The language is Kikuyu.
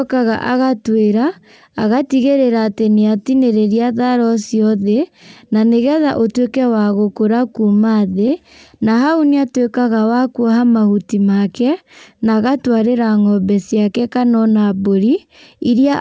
nĩokaga agatuĩra, agatigĩrĩra atĩ nĩatinĩrĩria thara ũcio thĩ, na nĩgetha ũtuĩke wa gũkũra kuma thĩ, na hau nĩatuĩkaga wa kuoha mahuti make, na agatwarĩra ng'ombe ciake kana ona mbũri, iria